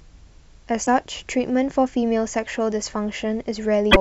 as such treatment for female sexual dysfunction is rarely straightforward